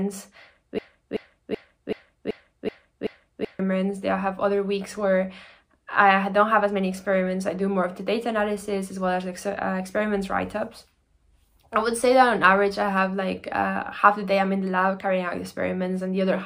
we, experiments. Then I have other weeks where I don't have as many experiments. I do more of the data analysis as well as ex uh, experiments write-ups. I would say that on average I have like uh, half the day I'm in the lab carrying out experiments and the other